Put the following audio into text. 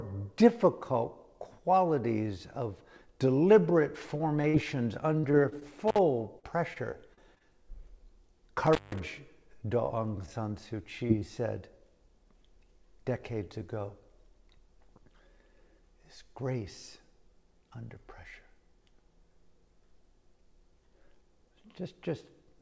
difficult qualities of deliberate formations under full pressure. Courage, Daw Aung San Suu Kyi said decades ago, is grace under pressure. Just, just